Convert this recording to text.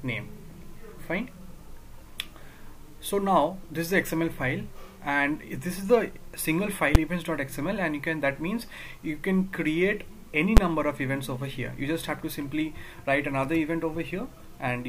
name fine so now this is the XML file and this is the single file events.xml and you can that means you can create any number of events over here. You just have to simply write another event over here and